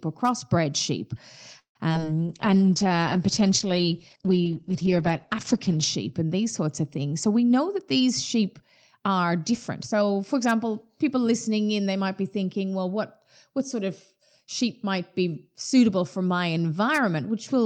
or crossbred sheep. Um, and, uh, and potentially we would hear about African sheep and these sorts of things. So we know that these sheep are different. So, for example, people listening in, they might be thinking, well, what, what sort of sheep might be suitable for my environment, which we'll